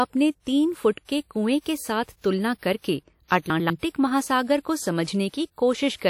अपने तीन फुट के कुएँ के साथ तुलना करके अटलांटिक महासागर को समझने की कोशिश कर